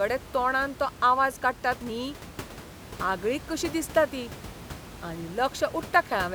तोंडान तो आवाज काडटात न्ही, आगळीक कशी दिसता ती, आनी लक्ष उडटा खेळावेलें.